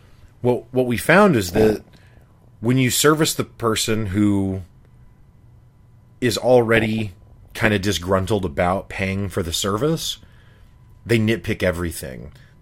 what what we found is that when you service the person who is already kind of disgruntled about paying for the service, they nitpick everything.